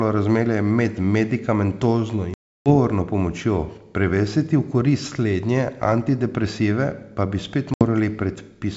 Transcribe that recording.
razmerje med medikamentozno in pogovorno pomočjo prevesiti v korist slednje, antidepresive pa bi spet morali predpisovati